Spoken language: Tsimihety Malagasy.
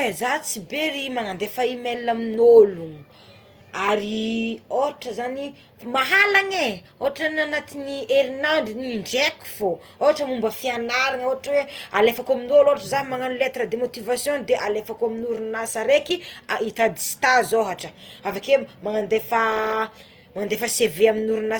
é za tsy be ry manandefa email amign'olo ary ohatra izagny mahalagné ohatra anatigny erinandro indraiky fogna otra momba fianarané otra oé alefako amign'olo za magnagno lettre de motivation de alefako amign'orinasa araiky itady stazy oatra avakeo magnandefa magnandefa cv amign'orinasa